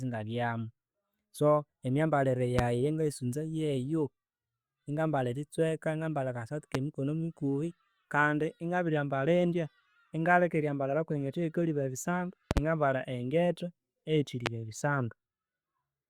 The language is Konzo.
ingabyamo. So emyambalire yayi eyangayisunza yeyo, ingambalha ekitsweka, ingambalha akasti ake mikono mikuhi kandi ingabiryambalha indya ingaleka iryambalira kwe ngetha eyikaliba ebisandu, inga mbalha engatha eyithaliba ebisandu.